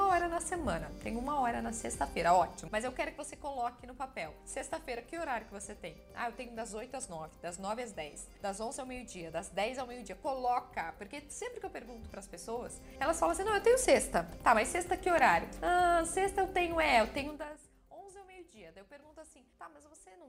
hora na semana, tenho uma hora na sexta-feira, ótimo. Mas eu quero que você coloque no papel. Sexta-feira, que horário que você tem? Ah, eu tenho das 8 às 9, das 9 às 10, das 11 ao meio-dia, das 10 ao meio-dia. Coloca, porque sempre que eu pergunto para as pessoas, elas falam assim: "Não, eu tenho sexta". Tá, mas sexta que horário? Ah, sexta eu tenho é, eu tenho das 11 ao meio-dia. Daí eu pergunto assim, tá, mas você não